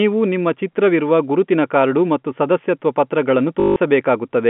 ನೀವು ನಿಮ್ಮ ಚಿತ್ರವಿರುವ ಗುರುತಿನ ಕಾರ್ಡು ಮತ್ತು ಸದಸ್ಯತ್ವ ಪತ್ರಗಳನ್ನು ತೋರಿಸಬೇಕಾಗುತ್ತದೆ.